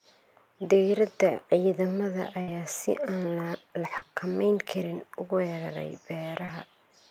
Diirada ciidamada ayaa si aan la xakameyn karin u weeraray beeraha.